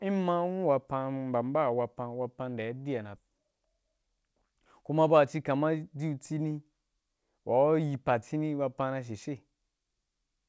imma nwu wapam, mbamban’u wapan, wapan ndeà di la na’i Kuma buwa ci kama ji’u tsini, wa uyi pa tsini, wapan na shèshè.